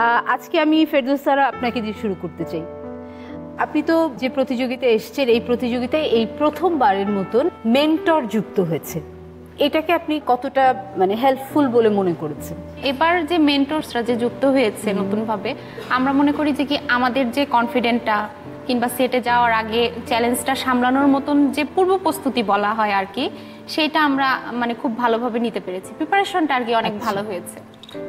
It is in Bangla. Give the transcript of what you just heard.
আজকে আমি ফেরদোস সারা আপনাকে দিয়ে শুরু করতে চাই আপনি তো যে প্রতিযোগিতা এসছেন এই প্রতিযোগিতায় এই প্রথমবারের মতন মেন্টর যুক্ত হয়েছে এটাকে আপনি কতটা মানে হেল্পফুল বলে মনে করেছেন এবার যে মেন্টরসরা যে যুক্ত হয়েছে নতুনভাবে আমরা মনে করি যে কি আমাদের যে কনফিডেন্টটা কিংবা সেটে যাওয়ার আগে চ্যালেঞ্জটা সামলানোর মতন যে পূর্ব প্রস্তুতি বলা হয় আর কি সেটা আমরা মানে খুব ভালোভাবে নিতে পেরেছি প্রিপারেশনটা আর কি অনেক আচ্ছা। ভালো হয়েছে